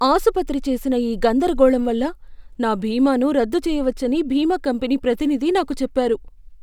ఆసుపత్రి చేసిన ఈ గందరగోళం వల్ల, నా బీమాను రద్దు చేయవచ్చని బీమా కంపెనీ ప్రతినిధి నాకు చెప్పారు.